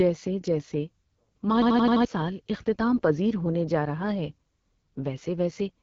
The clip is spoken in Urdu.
جیسے جیسے سال اختتام پذیر ہونے جا رہا ہے، ویسے ویسے